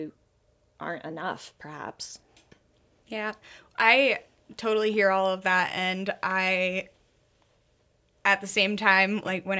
aren't enough, perhaps. Yeah, I totally hear all of that. And I, at the same time, like when